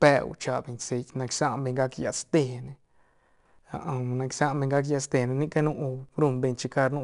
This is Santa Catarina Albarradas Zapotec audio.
beu rcha beñ ceit nac isan beñ gac llas te ne nac isan beñ gac llas te ne ni ca nu rum beñ checar nu